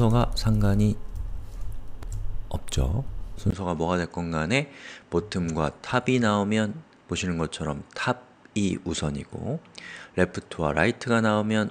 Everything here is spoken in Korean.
상관이 없죠. 순서가 뭐가 됐건 간에 bottom과 top이 나오면 보시는 것처럼 top이 우선이고 left와 right가 나오면